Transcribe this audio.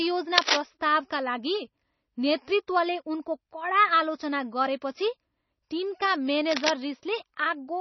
परियोजना प्रस्तावका लागि नेतृत्वले उनको कडा आलोचना गरेपछि टिमका मेनेजर रिसले आगो